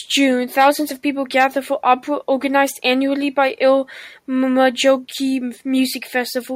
June, thousands of people gather for opera, organized annually by Ilmajoki Music Festival.